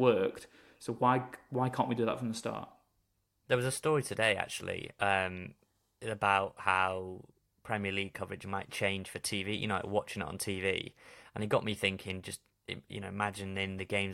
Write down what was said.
worked. So why why can't we do that from the start? There was a story today actually um, about how Premier League coverage might change for TV. You know, watching it on TV, and it got me thinking. Just you know, imagining the games